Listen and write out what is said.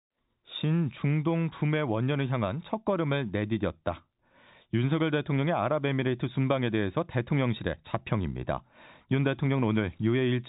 신중동 붐의 원년을 향한 첫걸음을 내디뎠다. 윤석열 대통령의 아랍에미레이트 순방에 대해서 대통령실의 자평입니다. 윤 대통령은 오늘 유해 일정을